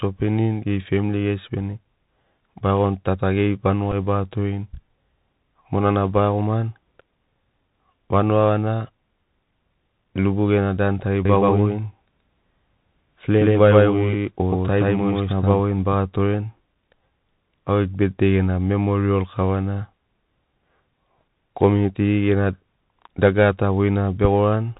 shopinini geri femli gesi bene ba iagoni ta ta geri vanugai ba torerini monana ba iagomani vanuga gana lubu gena dabu tari ba voini fleg variguri o tari mogesina ba voini ba toreni au gegu betdei gena memori kavana. Komiuniti gena dagarata voina be gorani